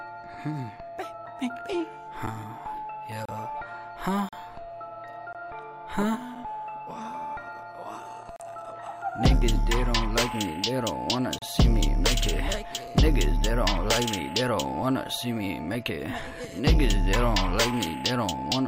Hmm. Bang, bang, bang. Huh. Yeah. Huh. Huh. Niggas, they don't like me, they don't wanna see me make it. Niggas, they don't like me, they don't wanna see me make it. Niggas, they don't like me, they don't wanna